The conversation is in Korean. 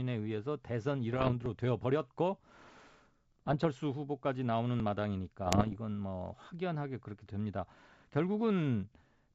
의해서 대선 1라운드로 되어 버렸고 안철수 후보까지 나오는 마당이니까 이건 뭐 확연하게 그렇게 됩니다. 결국은